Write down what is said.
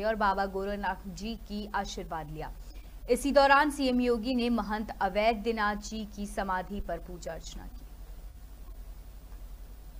और बाबा गोरखनाथ जी की आशीर्वाद लिया इसी दौरान सीएम योगी ने महंत अवैध दिनाथ जी की समाधि पर पूजा अर्चना की